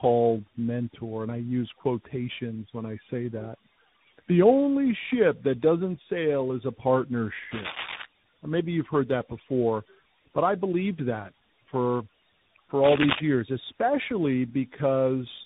called mentor, and I use quotations when I say that. The only ship that doesn't sail is a partnership. Maybe you've heard that before, but I believed that for, for all these years, especially because